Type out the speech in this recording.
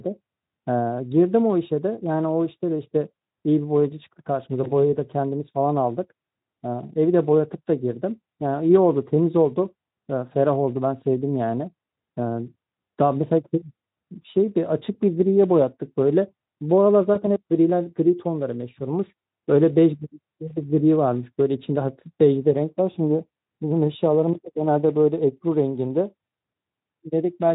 dedi. Ee, girdim o işe de. Yani o işte de işte iyi bir boyacı çıktı karşımıza. Boyayı da kendimiz falan aldık. Ee, evi de boyatıp da girdim. Yani iyi oldu temiz oldu. Ee, ferah oldu ben sevdim yani. Yani daha mesela ki- şey bir açık bir griye boyattık böyle. Bu aralar zaten hep griler, gri tonları meşhurmuş. Böyle bej gibi bir gri varmış. Böyle içinde hafif bej de renk var. Şimdi bizim eşyalarımız da genelde böyle ekru renginde. Dedik